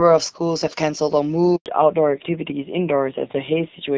of schools have cancelled or moved outdoor activities indoors as the haze situation